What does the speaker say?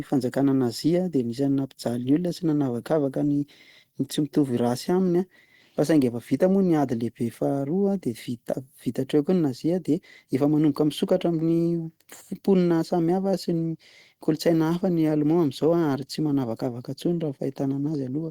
fanjakana nazi dia anisany nampijaly olona sy nanavakavaka ny tsy mitovy race aminy an fa saingy efa vita moa ny ady lehibe faharoa dia vita vita hatreo koa ny nazi dia efa manomboka misokatra amin'ny mponina samihafa sy ny kolontsaina hafa ny alemand alin'izao an, ary tsy manavakavaka intsony raha ny fahitana an'azy aloha.